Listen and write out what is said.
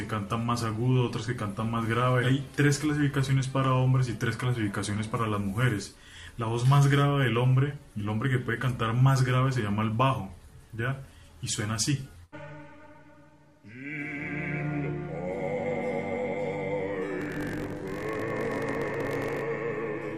cantan más agudo, otras que cantan más grave. Hay tres clasificaciones para hombres y tres clasificaciones para las mujeres. La voz más grave del hombre, el hombre que puede cantar más grave se llama el bajo, ¿ya? Y suena así.